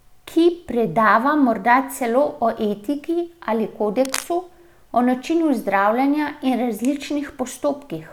Ki predava morda celo o etiki ali kodeksu, o načinu zdravljenja in različnih postopkih.